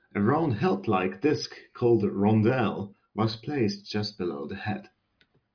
a round hilt-like disc called a "rondelle" was placed just below the head.